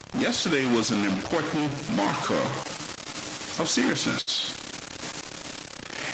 yesterday was an important marker of seriousness.